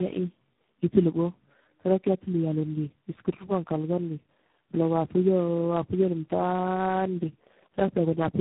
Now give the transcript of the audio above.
nayeldi gi ituibo surgi atytulu yandi iskuri tun yakaldi gula afunjooafijoon